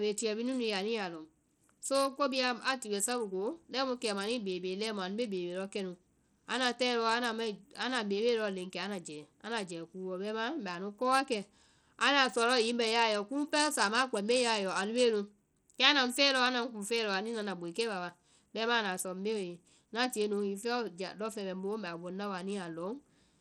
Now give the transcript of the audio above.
bee tiɛ mɛɛ nu nu ye anu yaa lɔŋ. So ko bee a ti wɛ sabo koo, anĩ koikoi lɛi mu kɛma anuĩ beebee lɛɛ mu anu bee beebee lɔ kɛnu, anda tae lɔ anda mae anda beebee lɔɔ léŋ kɛ anda jɛ, anda jɛɛ kúuwɔ bɛimaã mbɛ anu kɔ wa kɛ. Ánda sɔ lɔɔ hiŋi ŋbɛ yard yɛɔ. kumu pɛɛ sámaã kpɛ mbe yard yɔ anu bee nu, kɛ anda ŋ fɛe lɔɔ, anda ŋ kuŋ fɛe anuĩ nana boikɛ ba wa, bɛimaã anda a sɔ mbee? Na tie nu hiŋi lɔŋfeŋ bɛ ŋ boo mbɛ a bɔŋ na wa anu yaa lɔŋ,